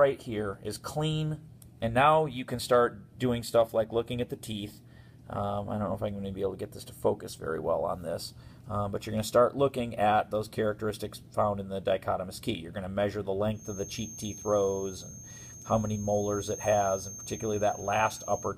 right here is clean and now you can start doing stuff like looking at the teeth. Um, I don't know if I'm going to be able to get this to focus very well on this, um, but you're going to start looking at those characteristics found in the dichotomous key. You're going to measure the length of the cheek teeth rows and how many molars it has, and particularly that last upper